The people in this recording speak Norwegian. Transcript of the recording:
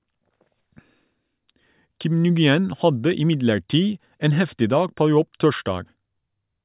Kim Nguyen hadde imidlertid en heftig dag på jobb torsdag.